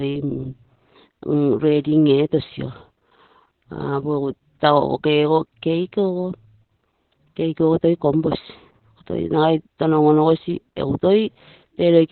redy etogio, apo, egu taa cake ogo toi komposi, nagai tono on onogosi egu toi tee roikene